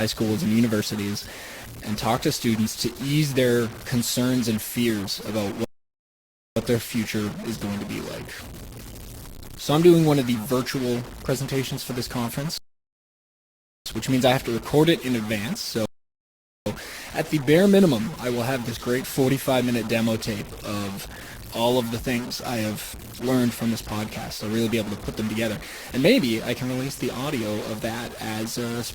schools and universities and talk to students to ease their concerns and fears about what their future is going to be like so i'm doing one of the virtual presentations for this conference which means i have to record it in advance so at the bare minimum i will have this great 45 minute demo tape of all of the things I have learned from this podcast. I'll really be able to put them together. And maybe I can release the audio of that as a